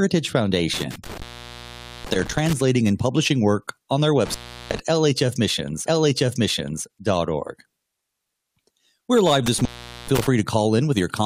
Heritage Foundation. translating and publishing work on their lhfmissions.org. We're live free to call in with your